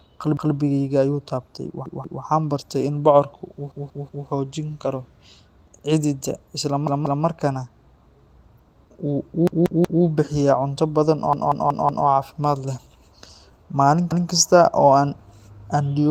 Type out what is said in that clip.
qalbigayga ayuu taabtay. Waxaan bartay in bocorku uu xoojin karo ciidda, isla markaana uu bixiyaa cunto badan oo caafimaad leh. Maalin kasta oo aan dhigo